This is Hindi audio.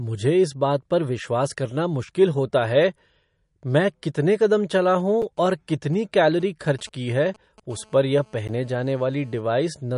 मुझे इस बात पर विश्वास करना मुश्किल होता है मैं कितने कदम चला हूँ और कितनी कैलोरी खर्च की है उस पर यह पहने जाने वाली डिवाइस